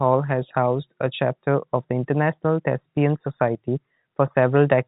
Hall has housed a chapter of the International Thespian Society for several